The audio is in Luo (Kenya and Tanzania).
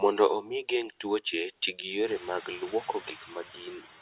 Mondo omi igeng' tuoche, ti gi yore mag lwoko gik ma gin -